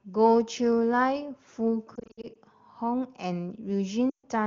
Goh Chiew Lye Foo Kwee Horng and Eugene Tan